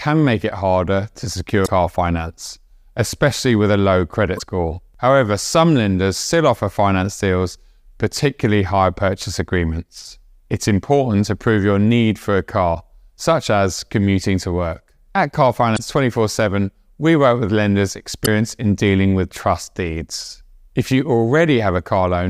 can make it harder to secure car finance, especially with a low credit score. However, some lenders still offer finance deals, particularly hire purchase agreements. It's important to prove your need for a car, such as commuting to work. At Car Finance 24 7, we work with lenders experienced in dealing with trust deeds. If you already have a car loan,